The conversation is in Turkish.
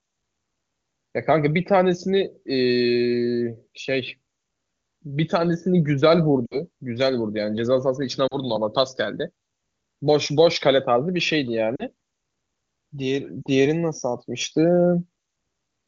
Ya kanka bir tanesini eee, şey bir tanesini güzel vurdu. Güzel vurdu yani. Ceza sahası içinden vurdu ama pas geldi. Boş boş kale tarzı bir şeydi yani. Diğer, diğerini nasıl atmıştı?